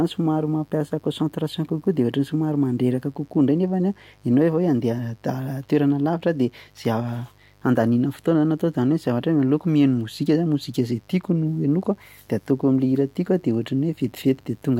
somary mampiasa concentration kokoa de ohatry ny somary mandreraka kokoa ndray nefany ianao efa hoe andeha a- ta- toerana lavitra de zay a- andaniana fotoana zany no atao, zany hoe zavatra hoe aleoko mihaino mozika zany mozika zay tiako no henoiko a de ataoko am'le hira tiako a ohatry ny hoe vetivety de tonga